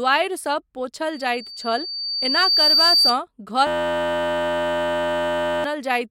द्वारि सब पोछल जाइत छल, एना करबासँ घर मानल जाइत